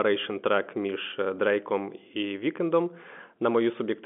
колаборейшн трек між е, Дрейком і Вікендом. На мою суб'єктивну